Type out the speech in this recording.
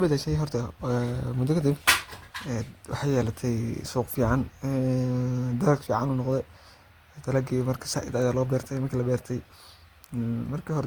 isbadashay horta oo muddo kadib ee waxyeelatay 3qsuq fiican ee talag fiican ru noqday talagi sait aya liberty marki la bertay een marki hore hort